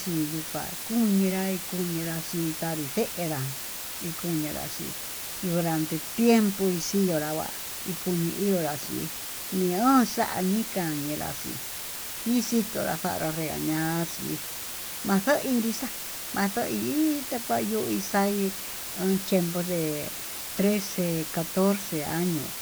xiyukua kuu ñenra kuu ñenrá xii tani fenrá ikuñenrá xii, durante tiempo ixii ñunra'a va'á ikuñi onrá xii nión xa'a ñika'á ñenra xii nixitó ña'a njanró nrengaña'a xii vanjoin iin nrixa'a axo'o hi itá kua yuu hi xai hi chepo yee trece, catorce año